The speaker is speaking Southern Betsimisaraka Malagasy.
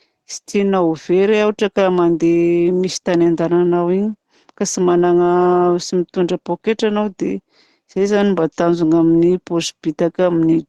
tsy tiagna ho very. Ohatra ka mandeha misy tany andehagnanao ka tsy manana tsy mitondra poketra anao dia zay zany no tanjona amin'ny paosy bitaka amin'ny